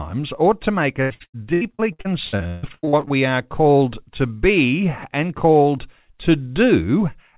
times ought to make us deeply concerned for what we are called to be and called to do